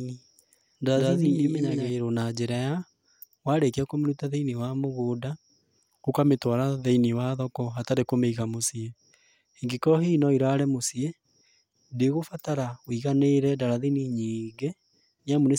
Ndarathini ĩmenyagĩrĩrũo na njĩra ya, warĩkia kũmĩruta thĩiniĩ wa mũgũnda, ũkamĩtwara thĩiniĩ wa thoko hatarĩ kũmĩiga mũciĩ. Ingĩkorwo hihi no ĩrare mũciĩ, ndĩgũbatara wĩiganĩrĩre ndarathini nyiingĩ, nĩamu